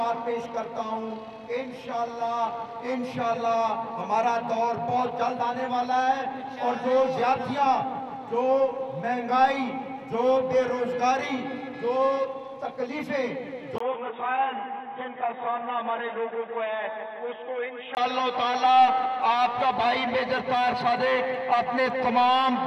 بات پیش کرتا ہوں انشاءاللہ انشاءاللہ ہمارا دور بہت جلد آنے والا ہے اور جو زیادیاں جو مہنگائی جو بے روزگاری تکلیفیں مسائل جن کا سامنا ہمارے لوگوں کو ہے اس کو انشاءاللہ تعالی آپ کا بھائی میجر طاہر سادے اپنے تمام